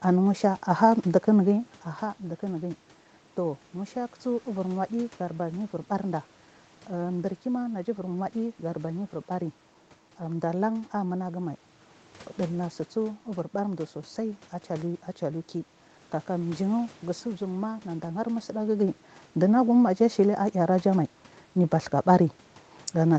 anu musha ci ha chifunuguyi aha dufu unuguyi to musha so ivir wachi batumayi vir barda dar kima hajja ukir wadi butuma yu ivir baryi ciyi munagu mai utuma aviri bari musah a cuku lhi mutu mai ciri giwaa mu iviri ha musalagiyi ɗunagu maja asiyi ara bai yu